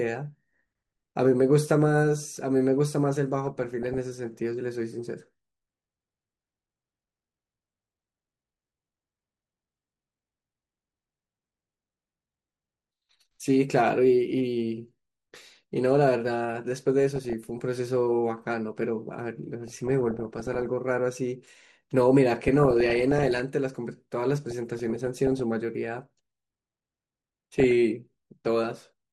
queda. A mí me gusta más, a mí me gusta más el bajo perfil en ese sentido, si le soy sincero. Sí, claro, y, Y no, la verdad, después de eso sí fue un proceso bacano, pero a ver, a ver si me volvió a pasar algo raro así. No, mira que no, de ahí en adelante las, conver- todas las presentaciones han sido en su mayoría, sí, todas.